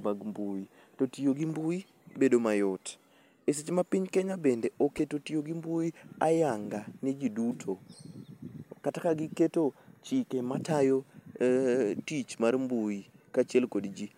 mag mbui, to tiyo gi mbui bedo mayot. E seche ma piny Kenya bende oketo tiyo gi mbui ayanga ne ji duto, kata ka giketo chike matayo tich mar mbui kaachiel kod ji.